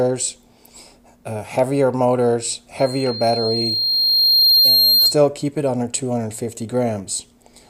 motors, uh, heavier motors, heavier battery, and still keep it under 250 grams.